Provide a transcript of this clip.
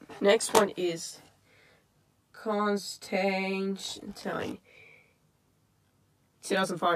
Next one is Constantine. 2005